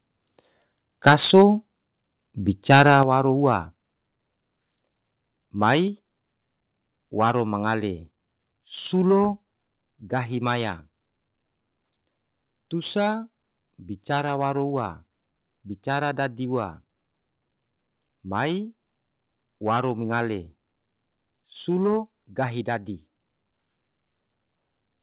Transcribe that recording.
kaso bicara waro ua mai waro ma ngale sulo gahi maya, tusa bicara waro ua bicara dadi ua mai waro mangale sulo gahi dadi.